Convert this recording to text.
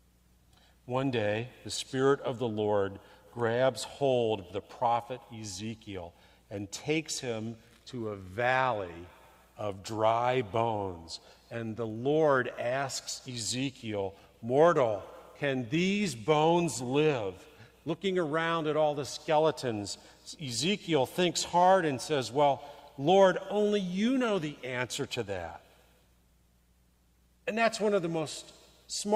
One day, the Spirit of the Lord grabs hold of the prophet Ezekiel and takes him to a valley of dry bones. And the Lord asks Ezekiel, Mortal, can these bones live? Looking around at all the skeletons, Ezekiel thinks hard and says, Well, Lord, only you know the answer to that. And that's one of the most